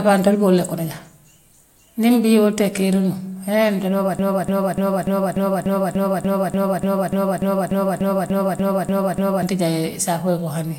nafaa ntol be wo le kono jaŋ niŋ bii woo te keeriŋ h ntol be battala tijee issaa fo lemu hani